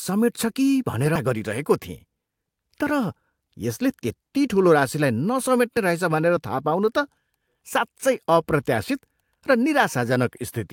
समेट्छ कि भनेर गरिरहेको थिएँ। तर यसले त्यति ठुलो राशीलाई नसमेट्ने रहेछ भनेर थाहा पाउनु त साँच्चै अप्रत्यासित र निराशाजनक स्थिति